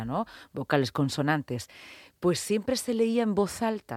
¿no? Vocales, consonantes pues siempre se leía en voz alta,